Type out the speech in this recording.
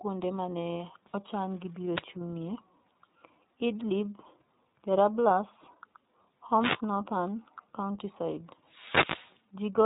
kuonde ma ne ochan ni gibiro chung'ie (Idlib, Jarablus, Homs northern countryside), ji